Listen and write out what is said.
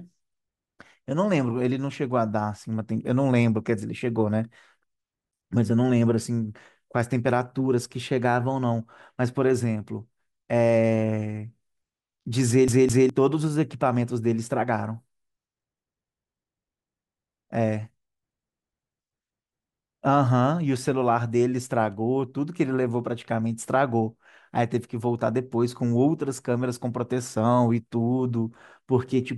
Eu não lembro, ele não chegou a dar, assim, uma tem... eu não lembro, quer dizer, ele chegou, né? Mas eu não lembro, assim, quais temperaturas que chegavam, não. Mas, por exemplo, é... Diz ele todos os equipamentos dele estragaram. É. Aham, e o celular dele estragou, tudo que ele levou praticamente estragou. Aí teve que voltar depois com outras câmeras com proteção e tudo, porque, tipo,